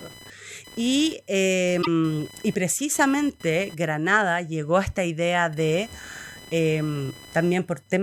Y, em, y precisamente Granada llegó a esta idea de, em, también por tema